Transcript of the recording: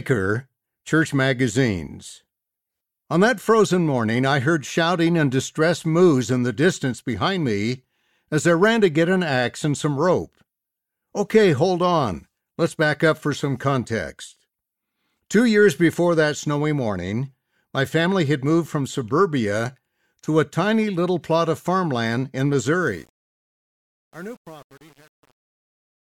Baker, Church Magazines. On that frozen morning, I heard shouting and distressed moos in the distance behind me as I ran to get an axe and some rope. Okay, hold on. Let's back up for some context. Two years before that snowy morning, my family had moved from suburbia to a tiny little plot of farmland in Missouri. Our new property had some forested land